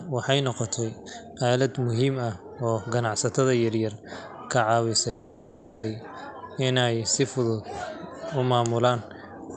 waxay noqotay aalad muhiim ah oo ganacsatada yaryar ka caawisa inay si fudud u maamulaan